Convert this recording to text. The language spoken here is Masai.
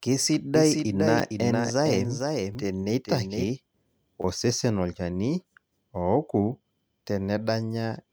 kesidai ina enzyme teneitaki osesen olchani ouku tenedanya